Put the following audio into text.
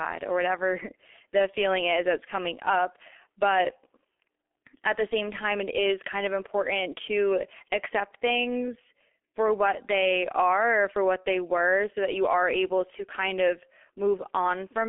or whatever the feeling is that's coming up. But at the same time, it is kind of important to accept things for what they are or for what they were so that you are able to kind of move on from